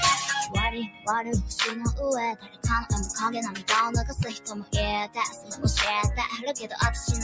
で涙を流す人もいてそれも教えてあるけど私